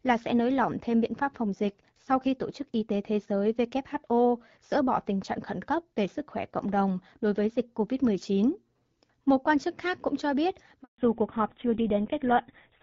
là sẽ nới lỏng thêm biện pháp phòng dịch sau khi Tổ chức Y tế Thế giới WHO dỡ bỏ tình trạng khẩn cấp về sức khỏe cộng đồng đối với dịch COVID-19. Một quan chức khác cũng cho biết, dù cuộc họp chưa đi đến kết luận,